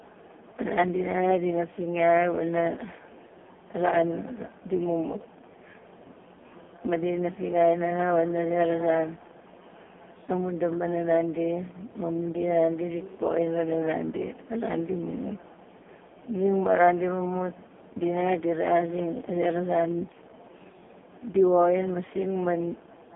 ma nandi nanga dina fingai wana ran di mumut ma dina fingai nanga wana a zera zan amu damanan nandi ma mu dinan nandi dit poxin faraxain nandi a ran di mumut xuning ma ran di mumut dia nanga di rexazing a zera zan di woxin masing man